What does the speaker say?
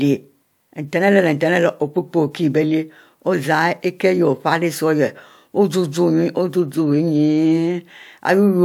lyiehu ntenleh-ntenleh opie ko kie hieh bielyieh mieh zam ishu ozooh inne ahieh